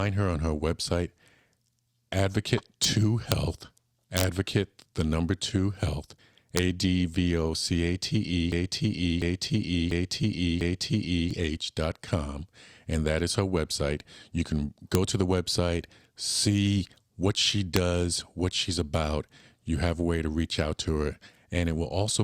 her on her website, Advocate Two Health. Advocate the number two health, A D V O C A T E H dot com, and that is her website. You can go to the website, see what she does, what she's about. You have a way to reach out to her, and it will also